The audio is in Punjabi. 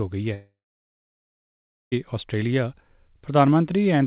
ਹੋ ਗਈ ਹੈ ਆਸਟ੍ਰੇਲੀਆ ਪ੍ਰਧਾਨ ਮੰਤਰੀ